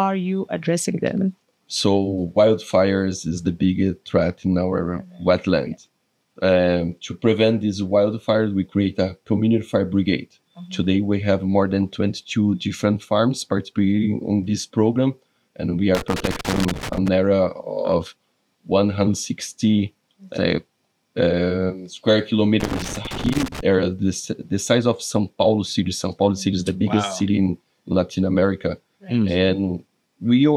are you addressing them? So, wildfires is the biggest threat in our wetlands. Um, to prevent these wildfires, we create a community fire brigade. Mm-hmm. Today, we have more than 22 different farms participating in this program, and we are protecting an area of 160 uh, square kilometers, is a huge area, this, the size of Sao Paulo city. Sao Paulo city is the biggest wow. city in Latin America. Right. Hmm. And we